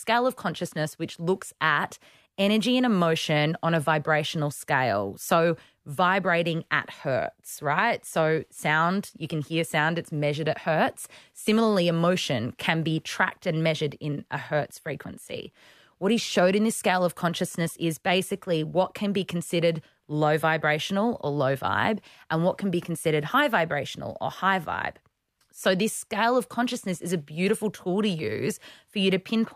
scale of consciousness, which looks at energy and emotion on a vibrational scale. So vibrating at hertz, right? So sound, you can hear sound, it's measured at hertz. Similarly, emotion can be tracked and measured in a hertz frequency. What he showed in this scale of consciousness is basically what can be considered low vibrational or low vibe, and what can be considered high vibrational or high vibe. So, this scale of consciousness is a beautiful tool to use for you to pinpoint